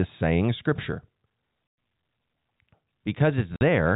this saying scripture. Because it's there,